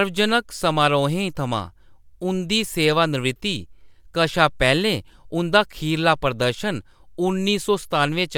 सार्वजनक समारोहें थमां उंʼदी सेवानिवृत्ति कशा पैह्‌‌‌लें, उंʼदा खीरला प्रदर्शन उन्नी सौ सतानुएं च